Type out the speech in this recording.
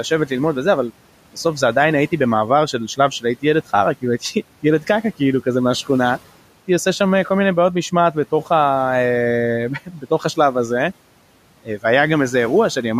לשבת ללמוד וזה, אבל בסוף זה עדיין הייתי במעבר של שלב של הייתי ילד חרא, כאילו הייתי ילד קקה כאילו כזה מהשכונה, הייתי עושה שם כל מיני בעיות משמעת בתוך, ה, בתוך השלב הזה. אה, והיה גם איזה אירוע שאני